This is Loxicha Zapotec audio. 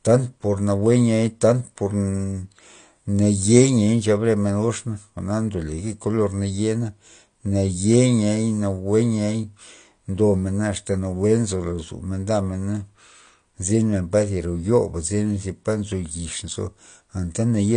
tan por nawue niay tan por naye niay nchab men gox jwa'na ndole kolor naye'na, naye' niay nawue niay ndomena asta nawue nzo lozo ndamena zin men pa thi roba zin me pa nzi yix nzo anta naye'